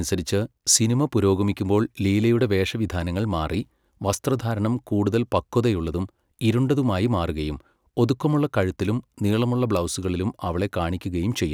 Cinema പുരോഗമിക്കുമ്പോൾ ലീലയുടെ വേഷവിധാനങ്ങൾ മാറി, വസ്ത്രധാരണം കൂടുതൽ പക്വതയുള്ളതും ഇരുണ്ടതുമായി മാറുകയും, ഒതുക്കമുള്ള കഴുത്തിലും നീളമുള്ള ബ്ലൗസുകളിലും അവളെ കാണിക്കുകയും ചെയ്യുന്നു.